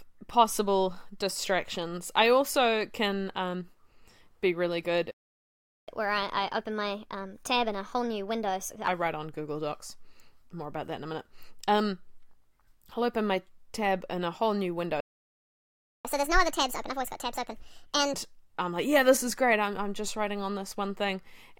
possible distractions. I also can um, be really good where I, I open my um, tab in a whole new window. So I write on Google Docs. More about that in a minute. Um, I'll open my tab in a whole new window. So there's no other tabs open. I've always got tabs open. And I'm like, yeah, this is great. I'm, I'm just writing on this one thing.